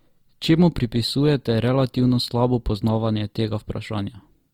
Čemu pripisujete relativno slabo poznavanje tega vprašanja?